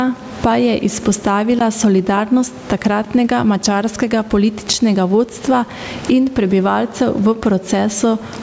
pa je izpostavila solidarnost takratnega madžarskega političnega vodstva in prebivalcev v procesu